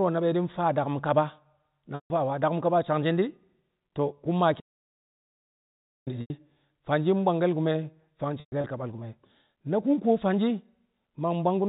na be di̱ faa daku̱m kaba na fa fa daku̱m kaba a sangshi̱n di̱ to̱o̱ ku̱ maa te̱ndi̱ fan shi̱ bwangke̱l ku̱me̱ fang cer kaba le̱ ku̱me̱ na ku̱ nkuwo fanshi̱ mang bwang